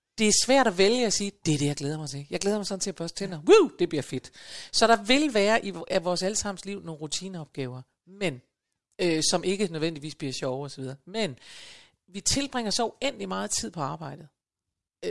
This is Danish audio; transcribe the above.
det er svært at vælge at sige, det er det, jeg glæder mig til. Jeg glæder mig sådan til at børste tænder. Woo, det bliver fedt. Så der vil være i vores allesammens liv nogle rutineopgaver, men øh, som ikke nødvendigvis bliver sjove osv. Men vi tilbringer så uendelig meget tid på arbejdet.